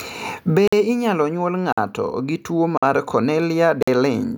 Be inyalo nyuol ng'ato gi tuwo mar Cornelia de Lange?